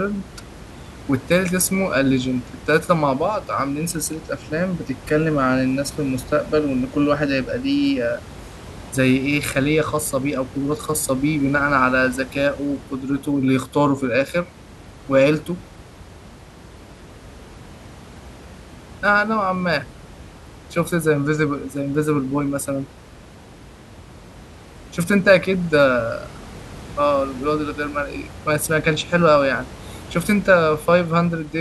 والتالت اسمه الليجنت التلاتة مع بعض عاملين سلسلة أفلام بتتكلم عن الناس في المستقبل وإن كل واحد هيبقى ليه آه، زي إيه خلية خاصة بيه أو قدرات خاصة بيه بناء على ذكائه وقدرته اللي يختاره في الآخر وعيلته آه نوعا ما شفت زي انفيزيبل زي انفيزيبل بوي مثلا شفت انت اكيد اه البيض الغير مرئي بس ما كانش حلو قوي يعني شفت انت 500